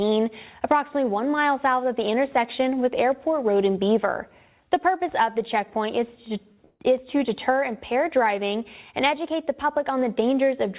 approximately one mile south of the intersection with Airport Road in Beaver. The purpose of the checkpoint is to, is to deter impaired driving and educate the public on the dangers of